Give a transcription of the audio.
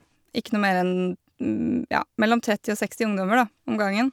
Ikke noe mer enn, ja, mellom tretti og seksti ungdommer, da, om gangen.